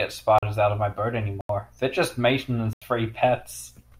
get spiders out of my boat anymore, they're just maintenance-free pets.